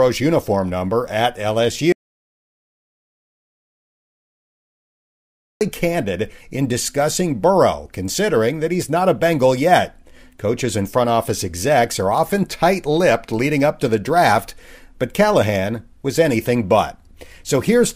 Burrow's uniform number at LSU. candid in discussing Burrow, considering that he's not a Bengal yet. Coaches and front office execs are often tight lipped leading up to the draft, but Callahan was anything but. So here's